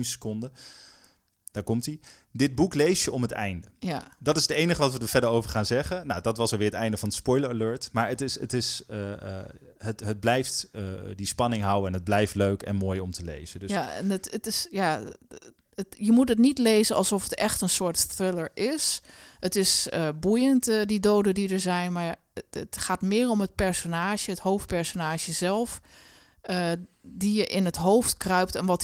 seconden. Daar komt hij. Dit boek lees je om het einde. Ja. Dat is het enige wat we er verder over gaan zeggen. Nou, dat was alweer het einde van het spoiler alert. Maar het, is, het, is, eh, eh, het, het blijft eh, die spanning houden en het blijft leuk en mooi om te lezen. Dus... Ja, en het, het is, ja, het, je moet het niet lezen alsof het echt een soort thriller is. Het is boeiend, die doden die er zijn, maar het, het gaat meer om het personage, het hoofdpersonage zelf eh, die je in het hoofd kruipt en wat